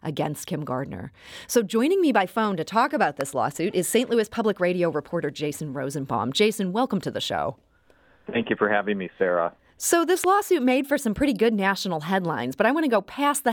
against Kim Gardner. So, joining me by phone to talk about this lawsuit is St. Louis Public Radio reporter Jason Rosenberg. Rosenbaum. Jason, welcome to the show. Thank you for having me, Sarah. So, this lawsuit made for some pretty good national headlines, but I want to go past the